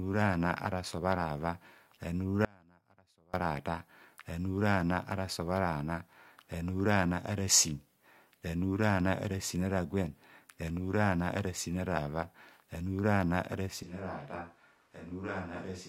ranurana ara sub ara ava, ranurana ara atar ranu rana ara sub ara ana, ranurana ara sin, ranurana ara sin ara gwen ranurana ara sin arava ranurana ara sin ara tar, ranurana ara sin